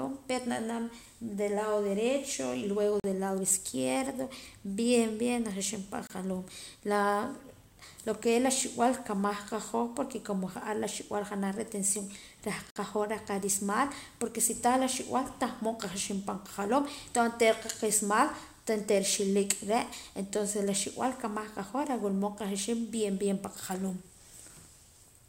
de lado derecho y luego de lado izquierdo bien bien najuxuum pa' ajoloom la lo que es la xi'b'al rikamaj qahoj porque como ja'ar la xi'b'al janaj qahoj reh qismal porque si tah la xi'b'al tah mood qajuxuum pan qajoloom entonces oontera qismal oontera xi'liik' re' entonces la xi'b'al kamaj qahoj reh wila mood qajuxuum bien bien pan qajoloom.